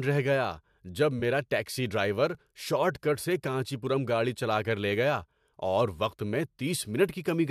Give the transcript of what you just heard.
رہ گیا جب میرا ٹیکسی ڈرائیور شارٹ کٹ سے کانچی پورم گاڑی چلا کر لے گیا اور وقت میں تیس منٹ کی کمی